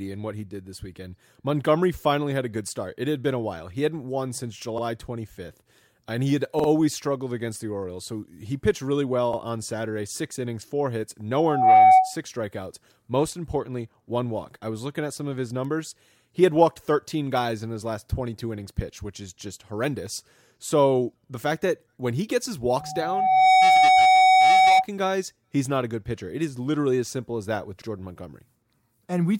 and what he did this weekend, Montgomery finally had a good start. It had been a while. He hadn't won since July 25th, and he had always struggled against the Orioles. So he pitched really well on Saturday six innings, four hits, no earned runs, six strikeouts. Most importantly, one walk. I was looking at some of his numbers. He had walked 13 guys in his last 22 innings pitch, which is just horrendous. So the fact that when he gets his walks down, he's a good pitcher. When he's walking guys, he's not a good pitcher. It is literally as simple as that with Jordan Montgomery. And we